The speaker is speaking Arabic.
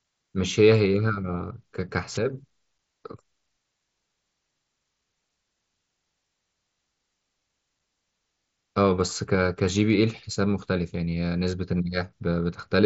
مش هي هي ك- كحساب اه بس ك كجي بي اي الحساب مختلف يعني هي نسبة النجاح ب- بتختلف